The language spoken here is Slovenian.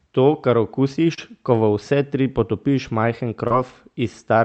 To, kar okusiš, ko v vse tri potopiš majhen krof iz